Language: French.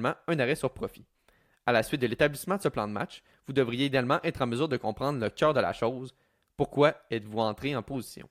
un arrêt sur profit. À la suite de l'établissement de ce plan de match, vous devriez également être en mesure de comprendre le cœur de la chose. Pourquoi êtes-vous entré en position?